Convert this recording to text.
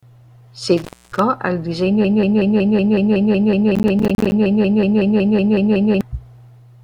Si dedicò al disegno